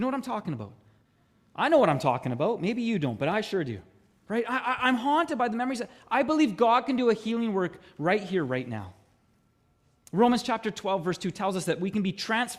know what I'm talking about? I know what I'm talking about. Maybe you don't, but I sure do. Right? I, am haunted by the memories. I believe God can do a healing work right here, right now. Romans chapter 12, verse 2 tells us that we can be transformed